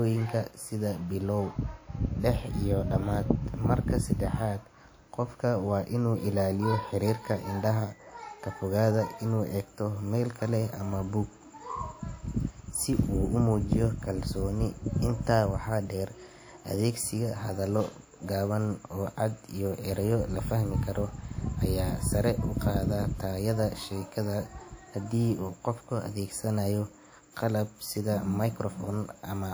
dhacdooyinka sida bilow, dhex iyo dhammaad. Marka saddexaad, qofka waa inuu ilaaliyo xiriirka indhaha, ka fogaadaa inuu eegto meel kale ama buug, si uu u muujiyo kalsooni. Intaa waxaa dheer, adeegsiga hadallo gaaban oo cad iyo erayo la fahmi karo ayaa sare u qaada tayada sheekada. Haddii uu qofka adeegsanayo qalab sida microphone ama